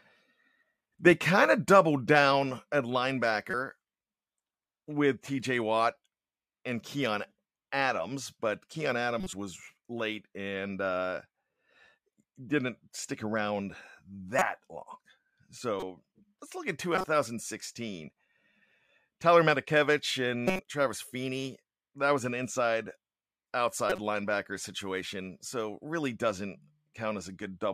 They kind of doubled down at linebacker with TJ Watt and Keion Adams, but Keion Adams was late and uh, didn't stick around that long. So let's look at 2016. Tyler Matakevich and Travis Feeney. That was an inside outside linebacker situation. So really doesn't count as a good double